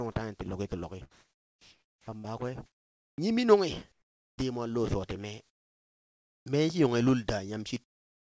nuŋ tanghe ti luki ti luki kan ɓakwe nyimi nunghi de mwa lo shoti mee, meen shi yonghe lul da yamshit,